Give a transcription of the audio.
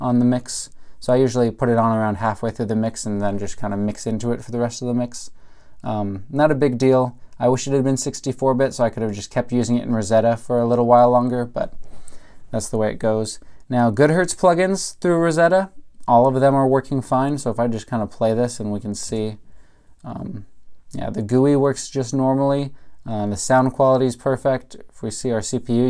on the mix. So I usually put it on around halfway through the mix and then just kind of mix into it for the rest of the mix. Um, not a big deal. I wish it had been 64-bit so I could have just kept using it in Rosetta for a little while longer, but that's the way it goes. Now Goodhertz plugins through Rosetta, all of them are working fine. So if I just kind of play this and we can see, um, yeah, the GUI works just normally. Um, the sound quality is perfect. If we see our CPU